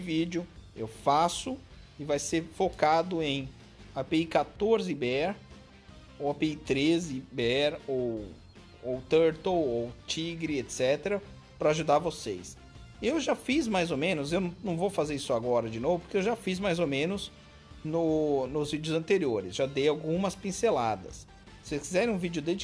vídeo, eu faço e vai ser focado em API 14 Bear, ou API 13 Bear, ou ou turtle, ou tigre, etc., para ajudar vocês. Eu já fiz mais ou menos, eu não vou fazer isso agora de novo, porque eu já fiz mais ou menos no, nos vídeos anteriores, já dei algumas pinceladas. Se vocês quiserem um vídeo